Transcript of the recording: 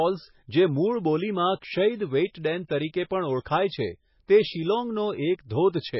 False, જે મૂળ બોલીમાં ક્ષૈદ વેઇટડેન તરીકે પણ ઓળખાય છે, તે શિલોંગનો એક ધોધ છે.